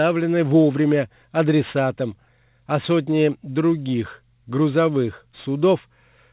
доставлены вовремя адресатам, а сотни других грузовых судов